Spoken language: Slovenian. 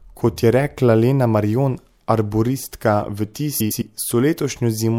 Kot je rekla Lena Marjon, arboristka v Tisi, so letošnjo zimo